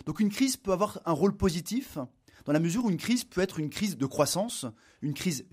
Donc une crise peut avoir un rôle positif, dans la mesure où une crise peut être une crise de croissance, une crise